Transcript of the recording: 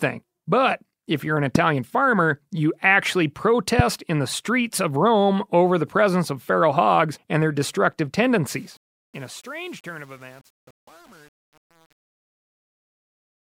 thing. But if you're an Italian farmer, you actually protest in the streets of Rome over the presence of feral hogs and their destructive tendencies. In a strange turn of events, the farmers have found a few unlikely allies